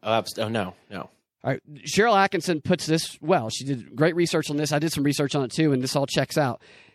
uh, no, no. All right. Sharyl Atkinson puts this well. She did great research on this. I did some research on it too, and this all checks out.